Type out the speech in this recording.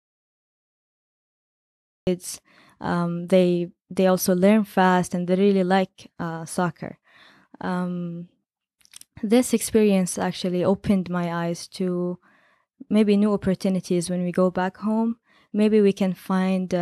kids, um, they they also learn fast and they really like uh, soccer um, this experience actually opened my eyes to maybe new opportunities when we go back home. Maybe we can find